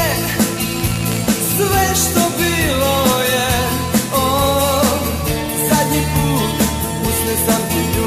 Sto bilo je o sadiku us ne sam